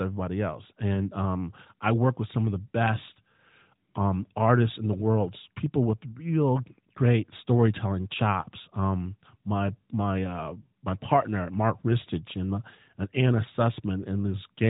everybody else. And um, I work with some of the best um, artists in the world, people with real great storytelling chops. Um, my my uh, my partner Mark Ristich and my, and Anna Sussman and this gang